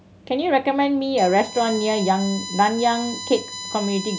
can you recommend me a restaurant near yang Nanyang Khek Community